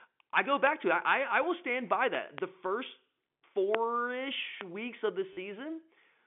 I go back to it. I, I will stand by that. The first four ish weeks of the season,